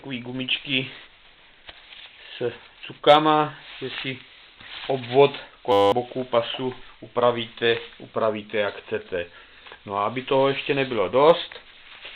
takové gumičky s cukama, že si obvod kolem boku pasu upravíte, upravíte jak chcete. No a aby toho ještě nebylo dost,